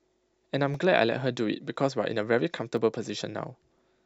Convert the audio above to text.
and I'm glad I let her do IT because we're in A very comfortable position now